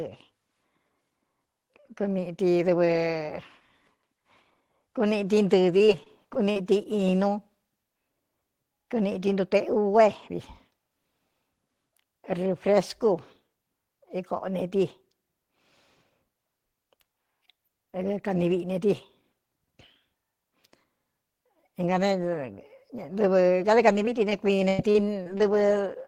kuniꞌti ntɨɨ vi kuniꞌti inu kuniꞌti ntuteꞌug é vi rūfrescú ékoꞌo netikanvꞌneti nakadá kani viiti ne kuiꞌin ne ti dɨvɨ